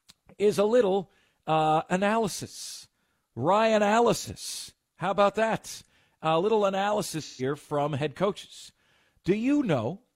is a little uh, analysis, Ryan analysis. How about that? A little analysis here from head coaches. Do you know